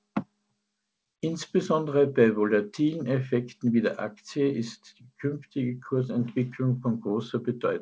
Insbesondere bei volatilen Effekten wie der Aktie ist die künftige Kursentwicklung von großer Bedeutung.